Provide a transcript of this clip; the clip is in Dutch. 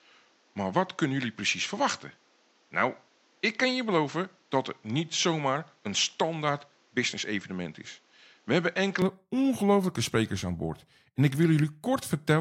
Maar wat kunnen jullie precies verwachten? Nou, ik kan je beloven dat het niet zomaar een standaard business evenement is. We hebben enkele ongelofelijke sprekers aan boord en ik wil jullie kort vertellen